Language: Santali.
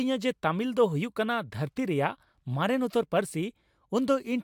ᱟᱹᱫᱤᱧᱟ ᱡᱮ ᱛᱟᱢᱤᱞ ᱫᱚ ᱦᱩᱭᱩᱜ ᱠᱟᱱᱟ ᱫᱷᱟᱹᱨᱛᱤ ᱨᱮᱭᱟᱜ ᱢᱟᱨᱮᱱ ᱩᱛᱟᱹᱨ ᱯᱟᱹᱨᱥᱤ ᱩᱱ ᱫᱚ ᱤᱧ